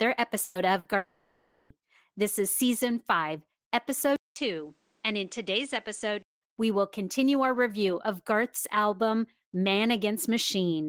episode of This is season five, episode two. And in today's episode, we will continue our review of Garth's album, Man Against Machine.